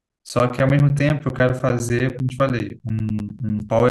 Só que ao mesmo tempo eu quero fazer, como te falei, um, um power